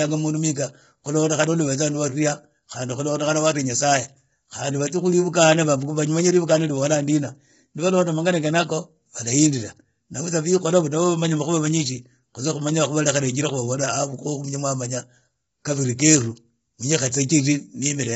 ahetsanga mundu mihikha khuolondekhana khuli mundu wabetsa walia na khandi khulondekhana tsu warhia nyasaye khandi batsie mwibukhana bamanye libukhana libola ndina ni balonda mangana khene yakho balahindira na butsa bilhola nib o bamanya makhuba mengi khutsa khumanaya babola makhuba khe